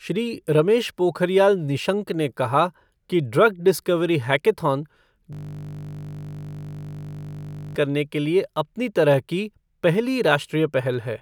श्री रमेश पोखरियाल निशंक ने कहा कि ड्रग डिस्कवरी हैकथॉन करने के लिए अपनी तरह की पहली राष्ट्रीय पहल है